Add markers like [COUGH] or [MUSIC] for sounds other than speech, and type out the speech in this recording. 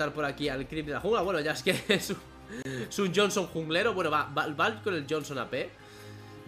por aquí al creep de la jungla. Bueno, ya es que [LAUGHS] es un, Johnson junglero. Bueno, va, va, con el Johnson AP.